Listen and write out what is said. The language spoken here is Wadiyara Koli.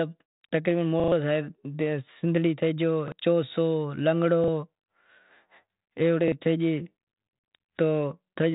آنپڑو سندھڑی تھے گیو، چوسو، لنگڑو،